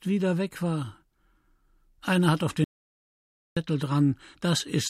wieder weg war, einer hat auf den Zettel dran, das ist